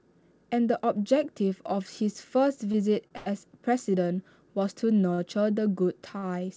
and the objective of his first visit as president was to nurture the good ties